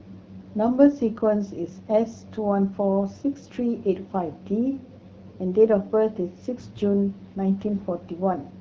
number sequence is S two one four six three eight five D and date of birth is six June nineteen forty one